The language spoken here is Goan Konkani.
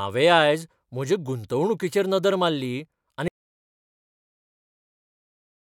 हांवें आयज म्हजे गुंतवणूकीचेर नदर मारली आनी